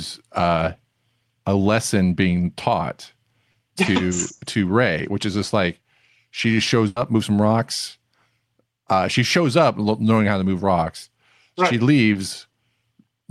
uh, a lesson being taught to yes. to Rey, which is just like she just shows up, moves some rocks. Uh, she shows up knowing how to move rocks. Right. She leaves